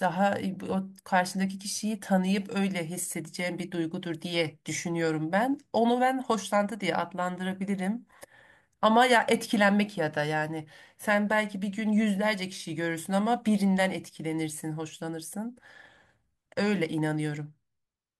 daha o karşındaki kişiyi tanıyıp öyle hissedeceğim bir duygudur diye düşünüyorum ben. Onu ben hoşlantı diye adlandırabilirim. Ama ya etkilenmek ya da yani sen belki bir gün yüzlerce kişiyi görürsün ama birinden etkilenirsin, hoşlanırsın. Öyle inanıyorum.